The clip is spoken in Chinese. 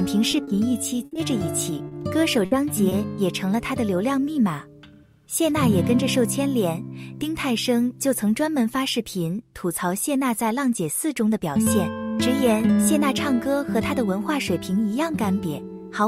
评视频一期接着一期。歌手张杰也成了他的流量密码，谢娜也跟着受牵连。丁太升就曾专门发视频吐槽谢娜在《浪姐四》中的表现，直言谢娜唱歌和他的文化水平一样干瘪，毫